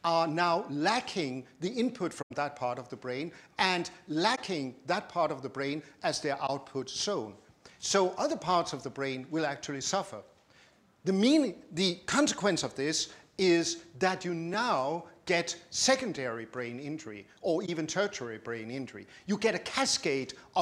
are now lacking the input from that part of the brain and lacking that part of the brain as their output zone. So other parts of the brain will actually suffer. The, meaning, the consequence of this is that you now get secondary brain injury or even tertiary brain injury. You get a cascade of